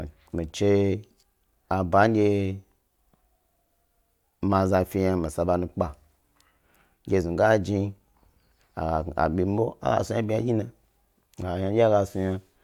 mi chi ban dye ma za feyna mi sa ba nukpe ge znu ga jni, a ga ɓimiɓo aga snu yna bi yna dyi na, mi ga yna dyi ndye gas nu, mi ga